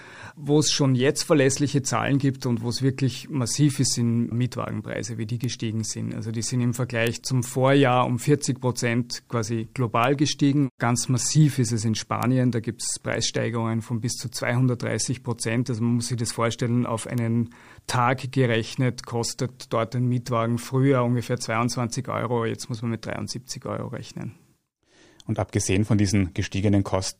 wo es schon jetzt verlässliche Zahlen gibt und wo es wirklich massiv ist, sind Mietwagenpreise, wie die gestiegen sind. Also die sind im Vergleich zum Vorjahr um 40 Prozent quasi global gestiegen. Ganz massiv ist es in Spanien, da gibt es Preissteigerungen von bis zu 230 Prozent. Also man muss sich das vorstellen, auf einen Tag gerechnet kostet dort ein Mietwagen früher ungefähr 22 Euro, jetzt muss man mit 73 Euro rechnen. Und abgesehen von diesen gestiegenen Kosten